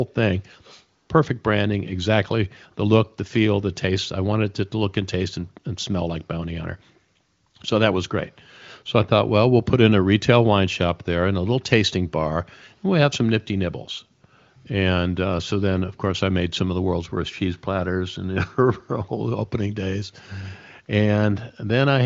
thing. Perfect branding, exactly the look, the feel, the taste. I wanted it to look and taste and, and smell like Bounty Hunter. So that was great. So I thought, well, we'll put in a retail wine shop there and a little tasting bar, and we'll have some nifty nibbles. And uh, so then, of course, I made some of the world's worst cheese platters in the whole opening days. And then I